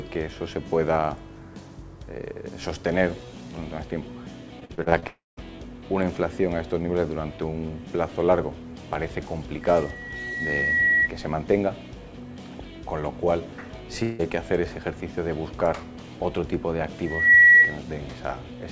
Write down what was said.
que eso se pueda eh, sostener durante más tiempo. Es verdad que una inflación a estos niveles durante un plazo largo parece complicado de que se mantenga, con lo cual sí hay que hacer ese ejercicio de buscar otro tipo de activos que nos den